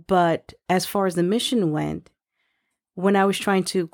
But as far as the mission went, when I was trying to quote